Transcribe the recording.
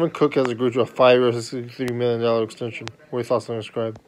Dalvin Cook has agreed to a five-year, $63 million extension. What are your thoughts on this, Scribe?